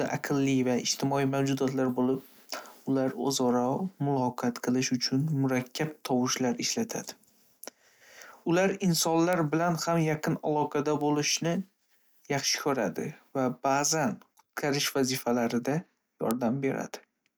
aqlli va ijtimoiy mavjudotlar bo‘lib, ular o‘zaro muloqot qilish uchun murakkab tovushlar ishlatadi. Ular insonlar bilan ham yaqin aloqada bo‘lishni yaxshi ko‘radi va ba'zan qutqarish vazifalarida yordam beradi.